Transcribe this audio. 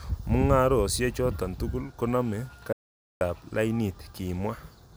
Mungarosiek choto tugul koname ab lainit", kimwa.